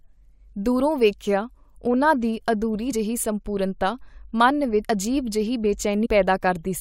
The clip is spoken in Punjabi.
ਦੂਰੋਂ ਵੇਖਿਆਂ, ਉਹਨਾਂ ਦੀ ਅਧੂਰੀ ਜਹੀ ਸੰਪੂਰਨਤਾ ਮਨ ਵਿਚ ਅਜੀਬ ਜਿਹੀ ਬੇਚੈਨੀ ਪੈਦਾ ਕਰਦੀ